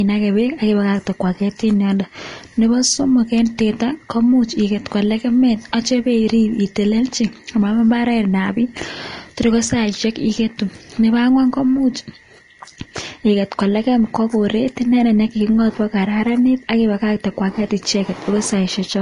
asikokon chegoo